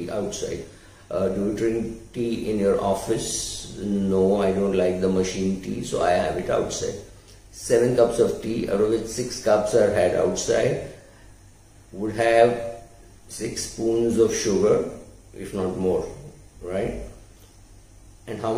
tea outside uh, do you drink tea in your office no i don't like the machine tea so i have it outside seven cups of tea out of which six cups are had outside would have six spoons of sugar if not more right? And how